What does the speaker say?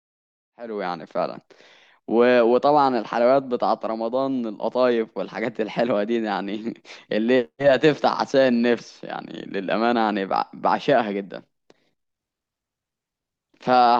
هي طعمها حلو يعني فعلا و... وطبعا الحلويات بتاعت رمضان القطايف والحاجات الحلوة دي يعني اللي هي تفتح عشان النفس يعني للأمانة يعني بع- بعشقها جدا فهقول